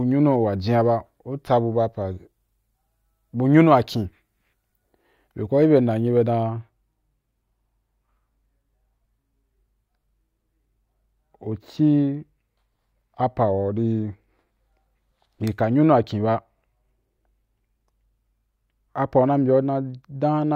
nyunu a jiya ba, u tsa bu ba pa bu nyunu a kin, because i be nanyi be dan u ci a pa wa ri yi ka nyunua kìn ba apa u na mbiu na, dan’a